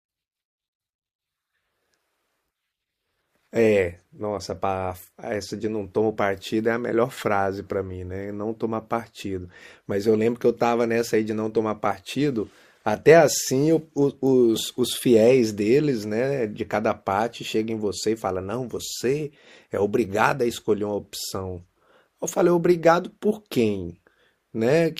É, nossa, pa- essa de não tomo partido é a melhor frase pra mim, né? Não tomar partido. Mas eu lembro que eu tava nessa aí de não tomar partido, até assim o- o- os, os fiéis deles, né, de cada parte, chegam em você e falam: não, você é obrigado a escolher uma opção. Eu falei, obrigado por quem? Né?